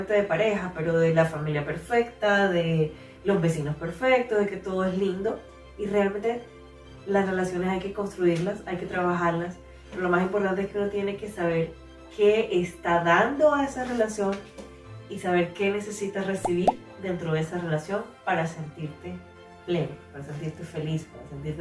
de pareja, pero de la familia perfecta, de los vecinos perfectos, de que todo es lindo. Y realmente las relaciones hay que construirlas, hay que trabajarlas, pero lo más importante es que uno tiene que saber qué está dando a esa relación y saber qué necesitas recibir dentro de esa relación para sentirte para sentirte feliz, para sentirte